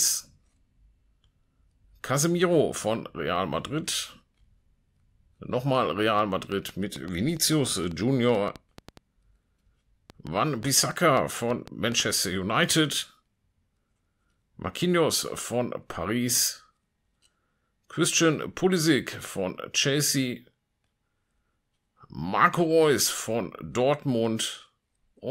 Casemiro von Real Madrid. Nochmal Real Madrid mit Vinicius Junior. Van Bissaka von Manchester United. Marquinhos von Paris. Christian Pulisic von Chelsea. Marco Reus von Dortmund.